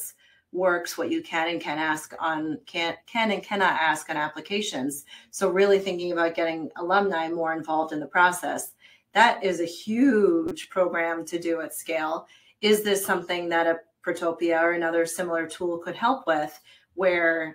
works, what you can and can ask on can can and cannot ask on applications. So really thinking about getting alumni more involved in the process. That is a huge program to do at scale. Is this something that a Protopia or another similar tool could help with? Where